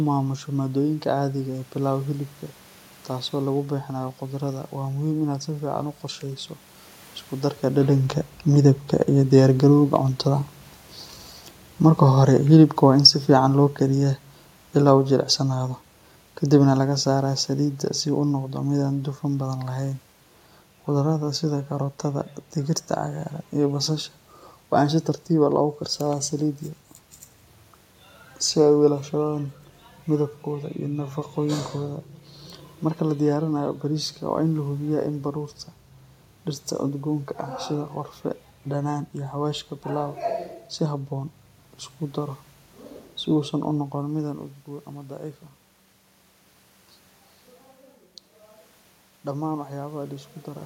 maamusho madoyinka caadiga ah ee Pilau hilibka taasoo lagu bixinayo khudradda, waa muhiim in aad si fiican u qorsheyso isku darka dhadhanka, midabka iyo u diyaargarowga cuntada. Marka hore, hilibka waa in si fiican loo kariyaa ilaa uu jilicsanaado, kadibna laga saaraa saliidda si uu u noqdo mid aan dufan badan lahayn. Khudradda sida karootada, digirta cagaaran, iyo basasha waa in si tartiib ah loogu karsadaa saliid yar si ay u ilaashadaan midabkooda iyo nafaqooyinkooda. Marka la diyaarinayo bariiska, waa in la hubiyaa in baruurta, dhirta udgoonka ah sida qorfe, dhanaan, iyo xawaashka Pilau si habboon loo isku daro si uusan u noqon mid aad u udgoon ama daciif ah. Dhamaan waxyaabaha la isku darayo